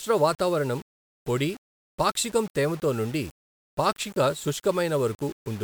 వాతావరణం పొడి, పాక్షికం తేమతో నుండి పాక్షిక శుష్కమైన వరకు